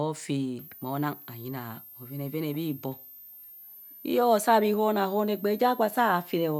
bhofi bho naa ayima bhovenevene bhekoo bhiyo saa bhi hoona hoono egbee ja gwa fi rehon